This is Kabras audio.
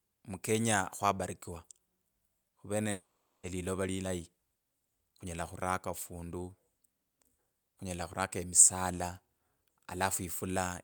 mulenya kwabarikiwa khuvera elilova lilayi khunyaka khuraka ofundu khunyala khuraka emisala alafu ifula